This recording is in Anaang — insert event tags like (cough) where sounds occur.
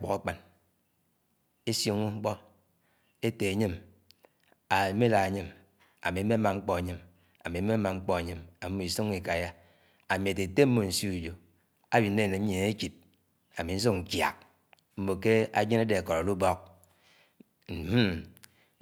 ákpán esiongo mkpõ ete-nyém mmélád anyem, amí mm̃em̃a mkpo ányém ami mmo isioñgó ikàyà. Ami’ nte ette mmõnsió ùjó àwiñéném nyíen èdud mm̃o ke àjén ade akọd àlúbọód (hesitation)